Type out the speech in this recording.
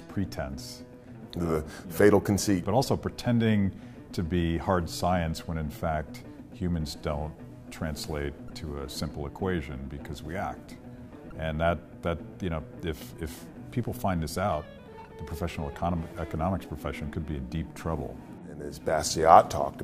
pretense. The know, fatal conceit. But also pretending to be hard science when in fact humans don't translate into a simple equation because we act. And that, that you know, if, if people find this out, the professional economics profession could be in deep trouble. And as Bastiat talked